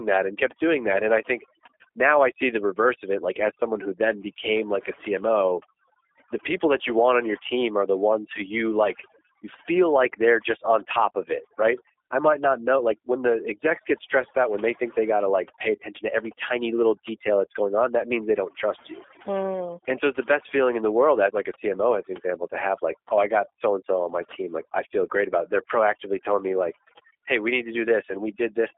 that and kept doing that. And I think now I see the reverse of it. Like, as someone who then became like a CMO, the people that you want on your team are the ones who you like you feel like they're just on top of it, right? I might not know, like when the execs get stressed out, when they think they got to like pay attention to every tiny little detail that's going on, that means they don't trust you. Mm. And so it's the best feeling in the world as like a CMO, as an example, to have like, oh, I got so and so on my team. Like I feel great about it. They're proactively telling me like, hey, we need to do this. And we did this